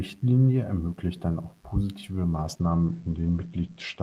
Richtlinie ermöglicht dann auch positive Maßnahmen in den Mitgliedstaaten.